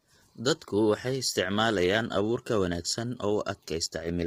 Dadku waxay isticmaalayaan abuur ka wanaagsan oo u adkaysta